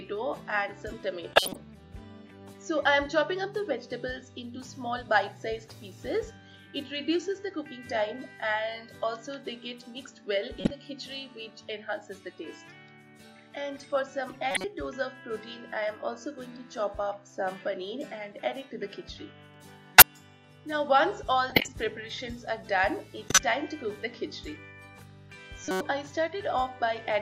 potato and some tomato. So I am chopping up the vegetables into small bite-sized pieces. It reduces the cooking time and also they get mixed well in the khichdi which enhances the taste. And for some added dose of protein, I am also going to chop up some paneer and add it to the khichdi. Now once all these preparations are done, it's time to cook the khichdi. So I started off by